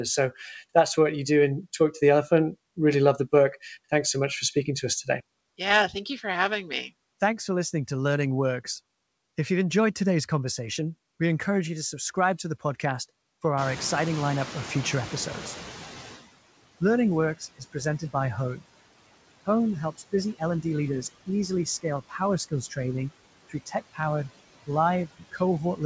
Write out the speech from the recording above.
So that's what you do in Talk to the Elephant. Really love the book. Thanks so much for speaking to us today. Yeah, thank you for having me. Thanks for listening to Learning Works. If you've enjoyed today's conversation, we encourage you to subscribe to the podcast for our exciting lineup of future episodes. Learning Works is presented by Hone. Hone helps busy L&D leaders easily scale power skills training through tech-powered live cohort